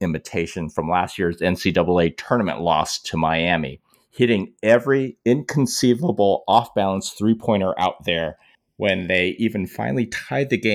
imitation from last year's NCAA tournament loss to Miami, hitting every inconceivable off balance three pointer out there when they even finally tied the game